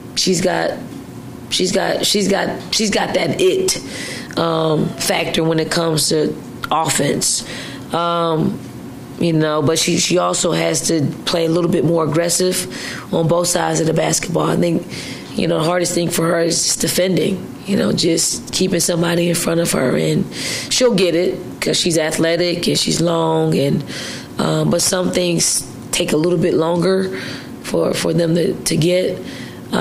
she's got, she's got, she's got, she's got that it um, factor when it comes to offense. Um, you know, but she, she also has to play a little bit more aggressive on both sides of the basketball. I think, you know, the hardest thing for her is just defending, you know, just keeping somebody in front of her. And she'll get it because she's athletic and she's long. and um, But some things take a little bit longer for, for them to, to get.